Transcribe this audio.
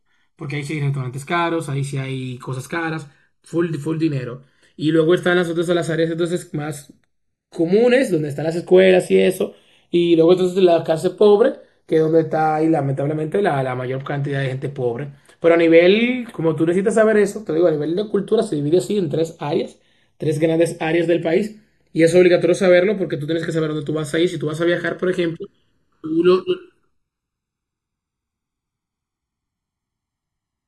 porque ahí sí hay restaurantes caros, ahí sí hay cosas caras, full, full dinero. Y luego están las otras, las áreas entonces más comunes, donde están las escuelas y eso, y luego entonces la clase pobre, que es donde está ahí lamentablemente la, la mayor cantidad de gente pobre. Pero a nivel, como tú necesitas saber eso, te digo, a nivel de cultura se divide así en tres áreas tres grandes áreas del país y es obligatorio saberlo porque tú tienes que saber dónde tú vas a ir. Si tú vas a viajar, por ejemplo, tú lo- lo-